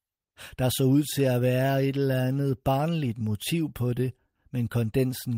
Der så ud til at være et eller andet barnligt motiv på det, men kondensen